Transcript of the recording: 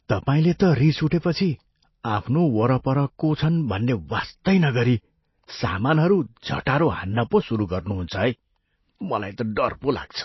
तपाईँले त रिस उठेपछि आफ्नो वरपर को छन् भन्ने वास्तै नगरी सामानहरू झटारो हान्न पो सुरु गर्नु हुन्छ है। मलाई त डर पो लाग्छ।